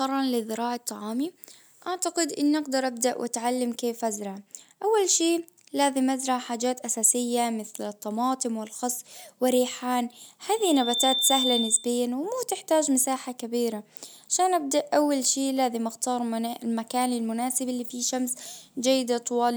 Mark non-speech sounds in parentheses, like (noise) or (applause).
لذراعة طعامي اعتقد اني اقدر ابدأ واتعلم كيف ازرع. اول شيء لازم ازرع حاجات اساسية مثل الطماطم والخس وريحان. هذه نباتات سهلة نسبيا ومو تحتاج مساحة كبيرة. (hesitation) سنبدأ اول شيء لازم اختار المكان المناسب اللي فيه شمس جيدة طوال